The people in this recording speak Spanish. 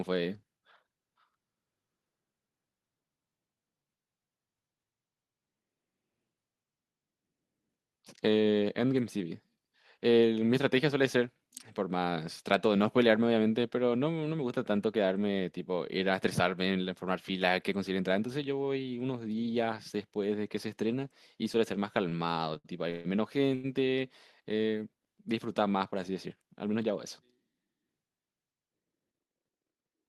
fue? Eh, Endgame sí vi. El- mi estrategia suele ser, por más, trato de no spoilearme obviamente, pero no, no me gusta tanto quedarme, tipo, ir a estresarme en la- formar filas que consigue entrar. Entonces yo voy unos días después de que se estrena y suele ser más calmado, tipo, hay menos gente, eh, disfruta más, por así decir. Al menos yo hago eso.